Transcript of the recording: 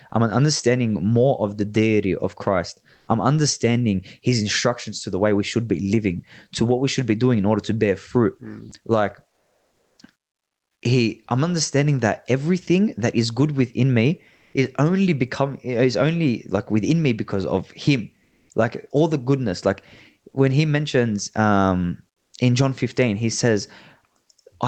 I'm understanding more of the deity of Christ. I'm understanding his instructions to the way we should be living, to what we should be doing in order to bear fruit. Mm. Like he I'm understanding that everything that is good within me is only become is only like within me because of him. Like all the goodness. Like when he mentions um in John 15, he says, I